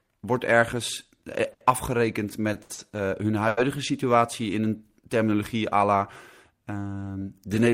wordt ergens eh, afgerekend met eh, hun huidige situatie in een terminologie à la ehm, de